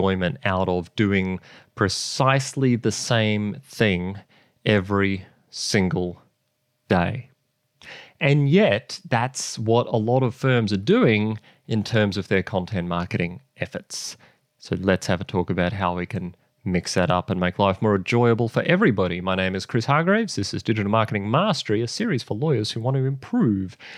enjoyment out of doing precisely the same thing every single day. And yet, that's what a lot of firms are doing in terms of their content marketing efforts. So, let's have a talk about how we can mix that up and make life more enjoyable for everybody. My name is Chris Hargraves. This is Digital Marketing Mastery, a series for lawyers who want to improve